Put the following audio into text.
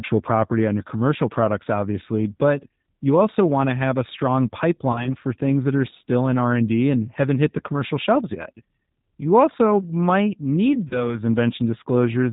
property on your commercial products, obviously, but you also want to have a strong pipeline for things that are still in R&D and haven't hit the commercial shelves yet. You also might need invention disclosures